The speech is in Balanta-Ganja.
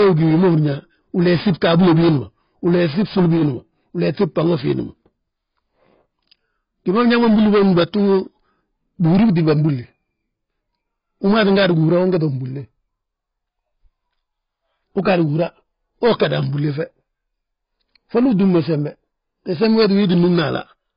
we gí yaa uleefti bgaabilo biindi ma, uleefti bsuli biindi ma, uleefti fbango fiindi ma. Gi ma biñaŋ mbuli bommu gdúbatu, bihúri bitidi bà mbúlle. Hú maa tti gaadi gihúra unge to mbúlle, uu ggade gihúra, wo gade a fnbúlle fe. Fondi utúm mo sembe, te sembi we du wii ttin númna hala.